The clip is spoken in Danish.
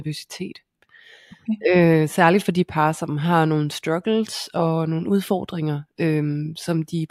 nervøsitet. Okay. Øh, særligt for de par, som har nogle struggles og nogle udfordringer, øh, som de